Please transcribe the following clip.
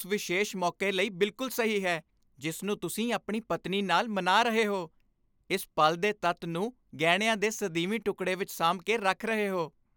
ਵਿਸ਼ੇਸ਼ ਮੌਕੇ ਲਈ ਬਿਲਕੁਲ ਸਹੀ ਹੈ ਜਿਸ ਨੂੰ ਤੁਸੀਂ ਆਪਣੀ ਪਤਨੀ ਨਾਲ ਮਨਾ ਰਹੇ ਹੋ, ਇਸ ਪਲ ਦੇ ਤੱਤ ਨੂੰ ਗਹਿਣਿਆਂ ਦੇ ਸਦੀਵੀ ਟੁਕਡ਼ੇ ਵਿੱਚ ਸਾਂਭ ਕੇ ਰੱਖ ਰਹੇ ਹੋ।